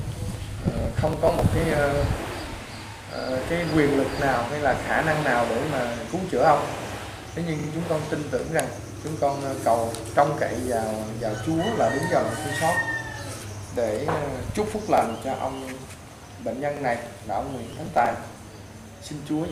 không có một cái Ờ, cái quyền lực nào hay là khả năng nào để mà cứu chữa ông thế nhưng chúng con tin tưởng rằng chúng con ờ, cầu trông cậy vào vào Chúa là đứng vào lòng thương xót để ờ, chúc phúc lành cho ông bệnh nhân này là ông Nguyễn Thánh Tài xin Chúa